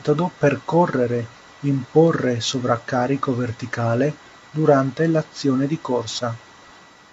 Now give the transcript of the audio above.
metodo per correre imporre sovraccarico verticale durante l'azione di corsa.